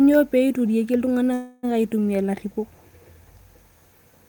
Kainyoo pee eiturieki ltung'ana aitumia laripok